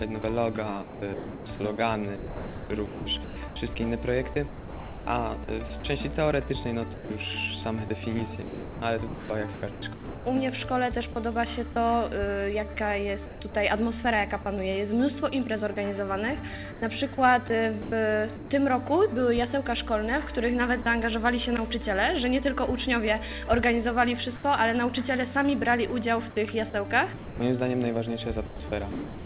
nowe loga, e, slogany, również wszystkie inne projekty. A y, w części teoretycznej, no to już same definicje, no ale to chyba jak w każdej szkole. U mnie w szkole też podoba się to, y, jaka jest tutaj atmosfera, jaka panuje. Jest mnóstwo imprez organizowanych. Na przykład y, w tym roku były jasełka szkolne, w których nawet zaangażowali się nauczyciele, że nie tylko uczniowie organizowali wszystko, ale nauczyciele sami brali udział w tych jasełkach. Moim zdaniem najważniejsza jest atmosfera.